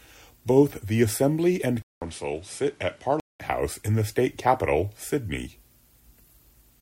Both the Assembly and Council sit at Parliament House in the state capital, Sydney.